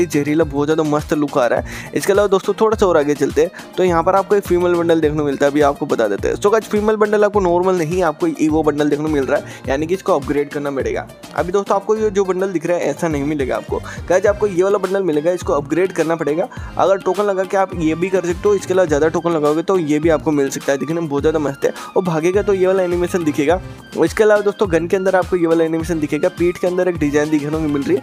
जहरीला बहुत ज़्यादा मस्त लुक आ रहा है इसके अलावा दोस्तों थोड़ा सा और आगे चलते हैं तो यहाँ पर आपको एक फीमेल बंडल देखने को मिलता है अभी आपको बता देते हैं सो गाइज फीमेल बंडल आपको नॉर्मल नहीं आपको ईवो बंडल देखने को मिल रहा है यानी कि इसको अपग्रेड करना पड़ेगा अभी दोस्तों आपको ये जो बंडल दिख रहा है ऐसा नहीं मिलेगा आपको गाइज आपको ये वाला बंडल मिलेगा इसको अपग्रेड करना पड़ेगा अगर टोकन लगा के आप ये भी कर सकते हो इसके अलावा ज़्यादा टोकन लगाओगे तो ये भी आपको मिल सकता है देखने में बहुत ज़्यादा मस्त सकते हैं और भागेगा तो ये वाला एनिमेशन दिखेगा इसके अलावा दोस्तों गन के अंदर आपको ये वाला एनिमेशन दिखेगा पीठ के अंदर एक डिजाइन दिखने को मिल रही